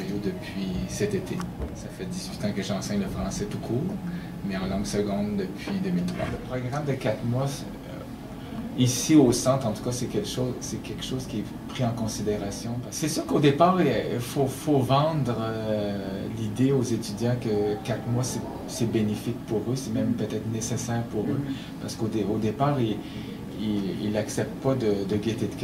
depuis cet été. Ça fait 18 ans que j'enseigne le français tout court, mais en langue seconde depuis 2003. Le programme de quatre mois euh, ici au centre, en tout cas, c'est quelque chose, qui est pris en considération. C'est sûr qu'au départ, il faut, vendre euh, l'idée aux étudiants que quatre mois, c'est bénéfique pour eux, c'est même mm. peut-être nécessaire pour eux, mm. parce qu'au départ, il n'accepte pas de, de, gaieté de